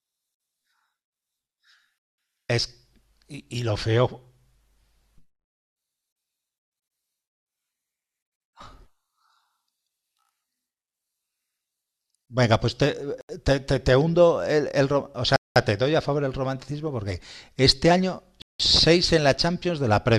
Es, y, y lo feo Venga, pues te, te- te- te hundo el, el ro- o sea, te doy a favor el romanticismo porque este año seis en la Champions de la